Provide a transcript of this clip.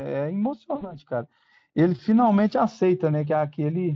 é, é emocionante, cara. Ele finalmente aceita, né, que aquele,